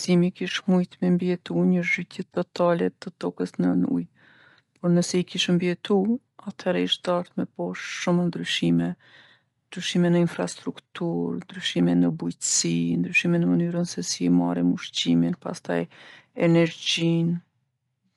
njerzimi kish mujt me mbijetu nji zhytje totale të tokës nën ujë. Po nëse i kish mbijetu, athere ish dashtë me bo shumë ndryshime, ndryshime në infrastrukturë, ndryshime në buqsi, ndryshime në mënyrën se si i marrim ushqimin, pastaj energjinë,